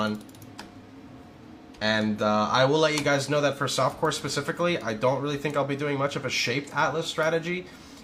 on and uh, I will let you guys know that for softcore specifically, I don't really think I'll be doing much of a shaped atlas strategy.